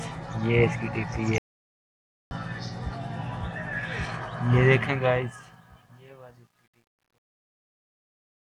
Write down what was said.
ये इसकी टीपी है ये देखें गाइज ये वाली इसकी टीपी है ये स्पोर्ट